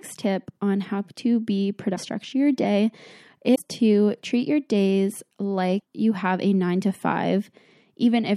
tip on how to be productive structure your day is to treat your days like you have a nine to five even if